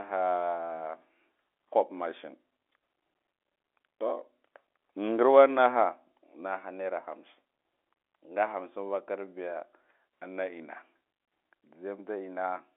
naba kubba mashin, toh ngarwa an maha naha naira hamsin nga hamsin vakar viya anna enna nzeyam, da enna